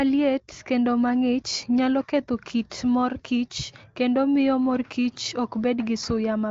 maliet kendo mang'ich nyalo ketho kit mor kich kendo miyo mor kich ok bed gi suya